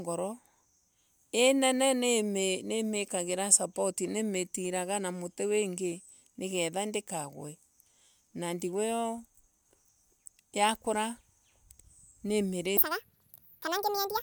kiongoro. inene nimitiraga na muti wingi niketha ndikague na ndigo iyo yakura nimirisaga kane ngimendia